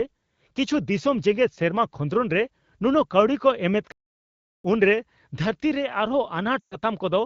ᱠᱤᱪᱷᱩ ᱫᱤᱥᱚᱢ ᱡᱮᱜᱮᱫ ᱥᱮᱨᱢᱟ ᱠᱷᱚᱫᱨᱚᱱ ᱨᱮ ᱱᱩᱱᱟᱹᱜ ᱠᱟᱹᱣᱰᱤ ᱠᱚ ᱮᱢᱮᱫ ᱩᱱᱨᱮ ᱫᱷᱟᱹᱨᱛᱤᱨᱮ ᱟᱨᱦᱚᱸ ᱟᱱᱟᱴ ᱥᱟᱛᱟᱢ ᱠᱚᱫᱚ